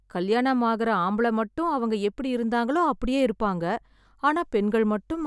கல்யாணம் ஆயிடும் ஆம்பிள மட்டும் அவங்க எப்டி இருந்தாங்களோ அப்டியே இருப்பாங்க ஆனா பெண்கள் மட்டும்